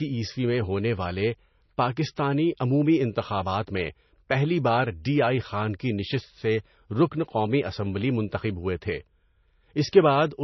میں ہونے والے پاکستانی عمومی انتخابات میں پہلی بار ڈی آئی خان کی نشست سے رکن قومی اسمبلی منتخب ہوئے تھے اس کے بعد